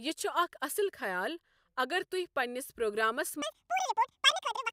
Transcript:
یہِ چھُ اکھ اصل خیال اگر تُۄہہِ پننِس پرٛوگرٛامِس منٛز پوٗرٕ رِپورٹ پرنہٕ خٲطرٕ